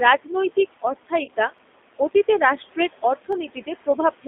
রাজনৈতিক অস্থায়িতা অতীতে রাষ্ট্রের অর্থনীতিতে প্রভাব